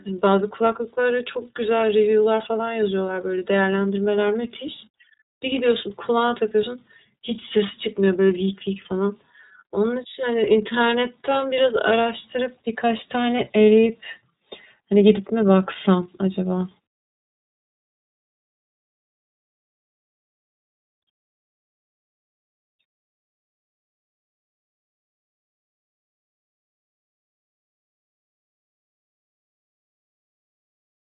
Hani bazı kulaklıklara çok güzel review'lar falan yazıyorlar böyle değerlendirmeler müthiş. Bir gidiyorsun kulağına takıyorsun hiç sesi çıkmıyor böyle vik vik falan. Onun için hani internetten biraz araştırıp birkaç tane eleyip hani gidip mi baksam acaba?